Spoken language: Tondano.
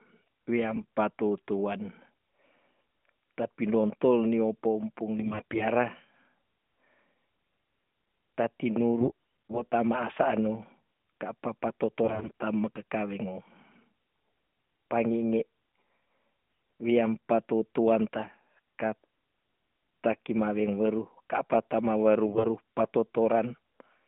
wea mpatoutouan tapinontol ni opo empung ni mapiara tatinuru wotaa maasano ka apa patoutouran ta mekakekawengngo pangingi wiam patoutouanta kat- takimaweng weru ka apa tamaweruweru patoutouran